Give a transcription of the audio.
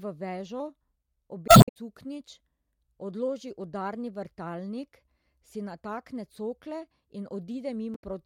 v vežo, suknjič, odloži udarni vrtalnik, si natakne cokle in odide mimo proti